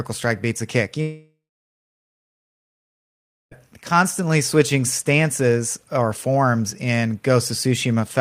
strike beats a kick you constantly switching stances or forms in ghost of tsushima